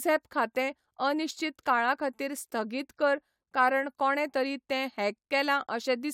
PayZapp खातें अनिश्चित काळा खातीर स्थगीत कर कारण कोणे तरी तें हॅक केलां अशें